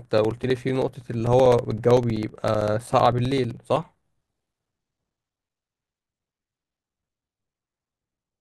قلت لي في نقطة اللي هو الجو بيبقى ساقع بالليل صح؟